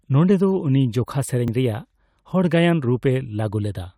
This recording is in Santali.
ᱱᱚᱰᱮ ᱫᱚ ᱩᱱᱤ ᱡᱚᱠᱷᱟ ᱥᱮᱨᱮᱧ ᱨᱮᱭᱟᱜ ᱦᱚᱲ ᱜᱟᱭᱟᱱ ᱨᱩᱯᱼᱮ ᱞᱟᱹᱜᱩ ᱞᱮᱫᱟ ᱾